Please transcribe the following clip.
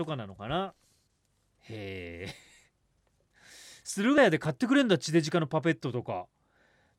とかなのかなへえ 駿河屋で買ってくれんだ地デジカのパペットとか